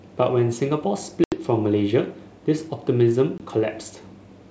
but when Singapore split from Malaysia this optimism collapsed